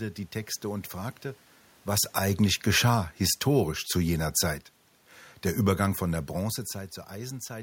die Texte und fragte, was eigentlich geschah historisch zu jener Zeit. Der Übergang von der Bronzezeit zur Eisenzeit